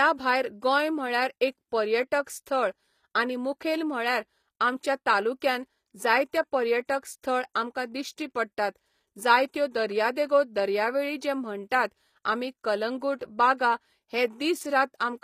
त्या भायर गोंय म्हळ्यार एक पर्यटक स्थळ आनी मुखेल म्हळ्यार आमच्या तालुक्यान जायते पर्यटक स्थळ आमकां दिश्टी पडटात जायत्यो दर्यादेगो दर्यावेळी जे म्हणटात आमी कलंगूट बागा हे दीस रात आमकां